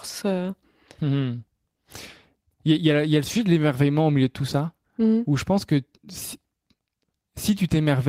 Il y, a, le sujet de l'émerveillement au milieu de tout ça, où je pense que si tu t'émerveilles